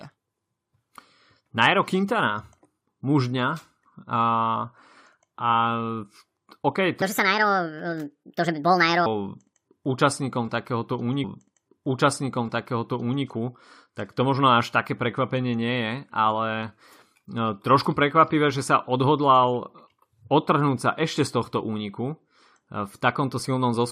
mňa. Nairo Quintana, mužňa. a, a OK, to, že sa Nairo, e, to, že bol Nairo účastníkom takéhoto úniku, tak to možno až také prekvapenie nie je, ale e, trošku prekvapivé, že sa odhodlal otrhnúť sa ešte z tohto úniku e, v takomto silnom